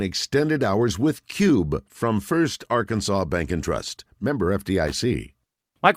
extended hours with Cube from First Arkansas Bank and Trust, member FDIC. Michael